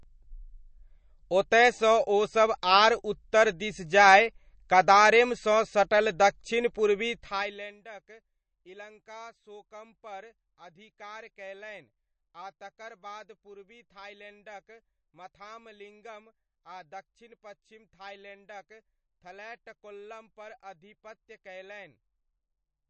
ओतयसँ ओसभ आर उत्तर दिस जाय कदारेमसँ सटल दक्षिण पूर्वी थाईलैण्डक इलङ्कासोकमपर अधिकार कयलनि आ तकर बाद पूर्वी थाइलैण्डक मथामलिङ्गम, आ दक्षिण पच्छिम थाइलैण्डक थलैटक्कोलम पर आधिपत्य कयलनि।